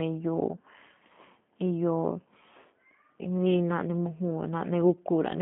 eyoo, eyoo rí naꞌne mújúu̱n naꞌne gukuu̱ raꞌne